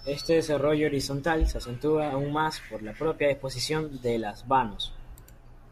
Este desarrollo horizontal se acentúa aún más por la propia disposición de las vanos.